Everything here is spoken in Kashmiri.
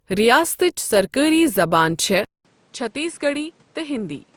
رِیاستٕچ سرکٲرۍ زَبانہٕ چھےٚ چٔھتیٖس گَڑھی تہٕ ہِنٛدی۔